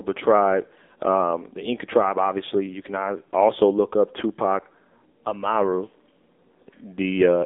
tribe, um, the Inca tribe, obviously. You can also look up Tupac Amaru, the uh,